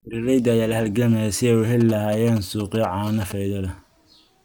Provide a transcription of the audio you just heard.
Beeralayda ayaa la halgamaya sidii ay u heli lahaayeen suuqyo caano oo faa'iido leh.